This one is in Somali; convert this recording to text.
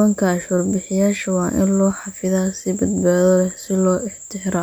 cashuur bixiyayaasha waa in loo xafidaa si badbaado leh si loo tixraaco